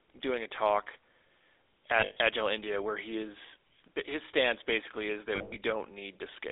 doing a talk at Agile India where he is his stance basically is that we don't need to scale